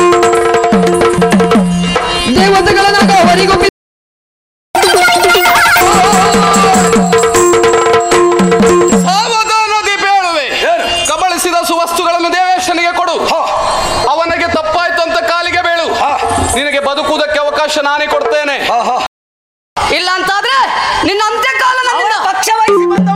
ಅವಕಾಶ ನಾನೇ ಕೊಡ್ತೇನೆ ಇಲ್ಲ ಅಂತಾದ್ರೆ ನಿನ್ನ ಅಂತ್ಯಕಾಲ ನನ್ನ ಪಕ್ಷ ವಹಿಸಿ ಬಂದವರ